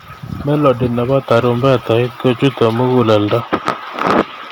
melodi nepo tarumbetait kochutei mukuleldo